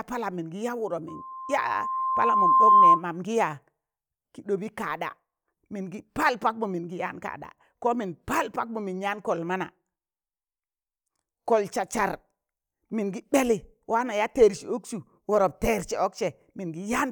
palam mịngị ya wụro mịn ya palamụm ɗọk nam mam gị ya kị ɗobị kaɗa. mịngị pal pakmụ mịn gị yaan kaɗa ko mịn pal pakmụ mịn gị yaan kọl mana, kọl sasar mịn gị bẹlị waana ya tẹrsị oksu worop tersi ukse mịn gị yaan